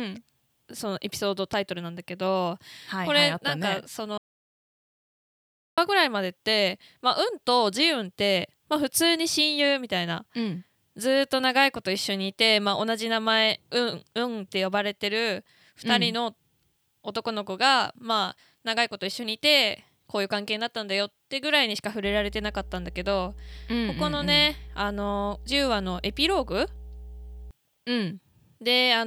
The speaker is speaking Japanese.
ん、そのエピソードタイトルなんだけど、はいはい、これ、ね、なんかその話ぐらいまでって、まあ、運とジウンってまあ、普通に親友みたいな、うん、ずっと長いこと一緒にいて、まあ、同じ名前「うんうん」って呼ばれてる2人の男の子が、うん、まあ、長いこと一緒にいてこういう関係になったんだよってぐらいにしか触れられてなかったんだけど、うんうんうん、ここのねあの10話のエピローグ、うん、であ